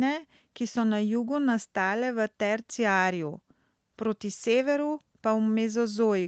ki so na jugu nastale v terciarju, proti severu pa v mezozoiku.